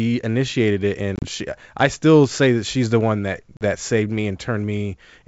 initiated it, and she. I still say that she's the one that that saved me and turned me